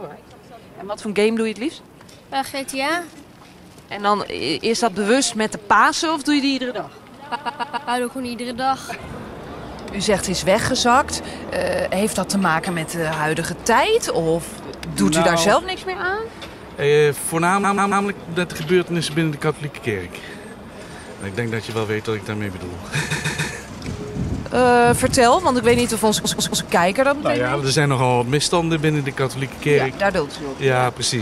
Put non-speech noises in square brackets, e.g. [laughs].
hoor. En wat voor game doe je het liefst? Uh, eh, GTA. En dan is dat bewust met de Pasen of doe je die iedere dag? Ja, doe gewoon iedere dag. U zegt is weggezakt. Eh, heeft dat te maken met de huidige tijd? Of doet u daar nou. zelf niks meer aan? Eh, voornamelijk met de gebeurtenissen binnen de katholieke kerk. ik denk dat je wel weet wat ik daarmee bedoel. [laughs] Eh, vertel, want ik weet niet of onze kijker dat nou meteen... Nou ja, er zijn nogal wat misstanden binnen de katholieke kerk. Ja, daar doet u op. Ja, precies.